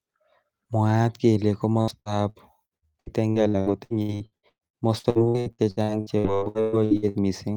Mwaat kele kimostab ab Kitengela kotinyei mostonwek chechang chebo boiboyet missing